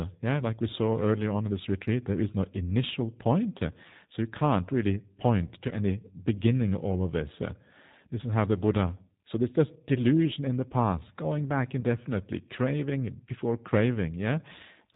Uh, yeah, like we saw earlier on in this retreat, there is no initial point. Uh. So you can't really point to any beginning of all of this. This is how the Buddha so there's just delusion in the past, going back indefinitely, craving before craving, yeah?